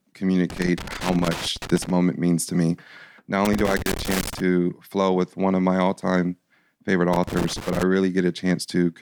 communicate how much this moment means to me. Not only do I get a chance to flow with one of my all-time favorite authors, but I really get a chance to